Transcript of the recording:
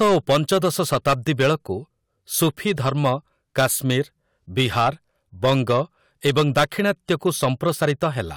ଓ ପଞ୍ଚଦଶ ଶତାବ୍ଦୀ ବେଳକୁ ସୁଫୀ ଧର୍ମ କାଶ୍ମୀର୍, ବିହାର୍, ବଙ୍ଗ ଏବଂ ଦାକ୍ଷିଣାତ୍ୟକୁ ସମ୍ପ୍ରସାରିତ ହେଲା